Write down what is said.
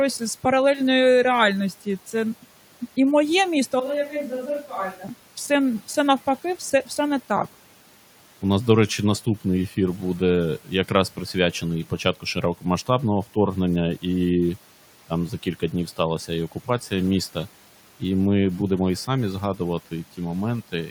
щось з паралельної реальності. Це і моє місто, але якесь задзеркалля. Все все навпаки, все, все не так. У нас, до речі, наступний ефір буде якраз присвячений початку широкомасштабного вторгнення, і там за кілька днів сталася і окупація міста. І ми будемо і самі згадувати ті моменти.